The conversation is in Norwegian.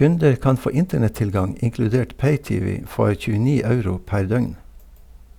Kunder kan få internett-tilgang inkludert pay-tv for 29 euro per døgn.